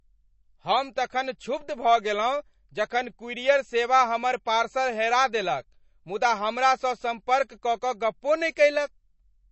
हम तखन क्षुब्ध भ गेलहुँ जखन कूरियर सेवा हमर पार्सल हेरा देलक मुदा हमरा सँ सम्पर्क कऽ कऽ गप्पो नहि कयलक ।